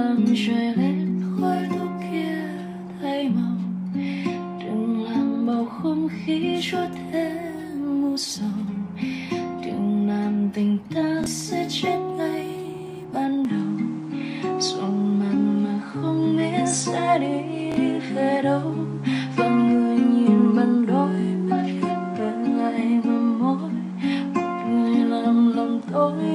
làm trời hết khói thuốc kia thay màu đừng làm bầu không khí cho thêm u sầu đừng làm tình ta sẽ chết ngay ban đầu dù mặn mà không biết sẽ đi về đâu